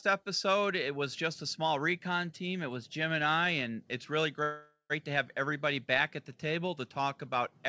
episode, it was just a small recon team. It was Jim and I, and it's really great to have everybody back at the table to talk about